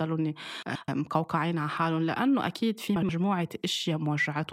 يضلوا مقوقعين على حالهم لأنه أكيد في مجموعة أشياء موجعتهم